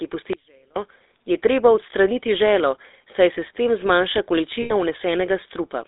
ki pusti je treba odstraniti želo, saj se s tem zmanjša količina vnesenega strupa.